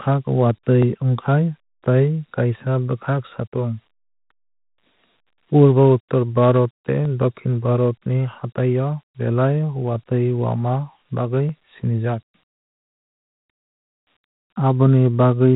bwkhak watwui ongkhai tei kaisa bwkhak satung. Purba uttor bharat tei dokhin bharat ni hatai o belai watwui wama bagwui sinijak. Aboni bagwui